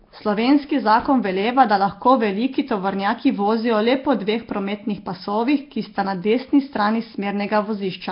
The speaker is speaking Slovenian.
Slovenski zakon veleva, da lahko veliki tovornjaki vozijo le po dveh prometnih pasovih, ki sta na desni strani smernega vozišča.